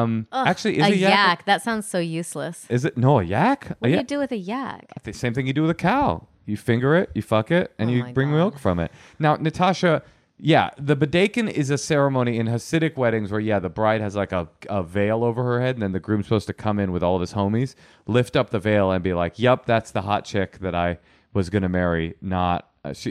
um, Ugh, actually, is a, a yak, yak? That sounds so useless. Is it no a yak? What a do yak? you do with a yak? Uh, the same thing you do with a cow. You finger it, you fuck it, and oh you bring God. milk from it. Now, Natasha, yeah, the bedeken is a ceremony in Hasidic weddings where, yeah, the bride has like a, a veil over her head, and then the groom's supposed to come in with all of his homies, lift up the veil, and be like, "Yep, that's the hot chick that I was gonna marry." Not uh, she.